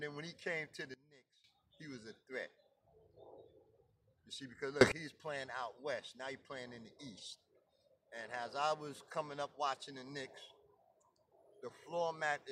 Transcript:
then when he came to the Knicks, he was a threat. You see, because look, he's playing out west. Now he's playing in the east. And as I was coming up watching the Knicks, the floor mat